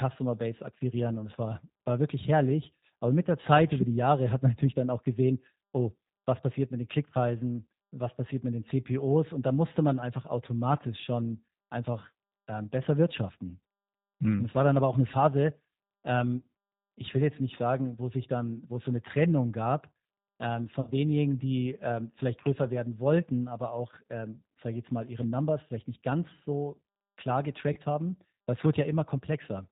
Customer-Base akquirieren und es war, war wirklich herrlich. Aber mit der Zeit, über die Jahre, hat man natürlich dann auch gesehen, oh, was passiert mit den Klickpreisen, was passiert mit den CPOs und da musste man einfach automatisch schon einfach ähm, besser wirtschaften. Mhm. Das war dann aber auch eine Phase, ähm, ich will jetzt nicht sagen, wo sich dann, wo es so eine Trennung gab ähm, von denjenigen, die ähm, vielleicht größer werden wollten, aber auch, ähm, sage ich jetzt mal, ihre Numbers vielleicht nicht ganz so klar getrackt haben, weil es wurde ja immer komplexer.